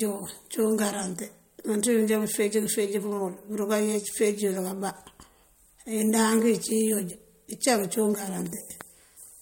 joon cúun gáranti. Imënţ yun já bufeej këëfeej bumul, buruka feej yul kabá. Á yi ndank yi ţí iyooj, icak cúun gáranti.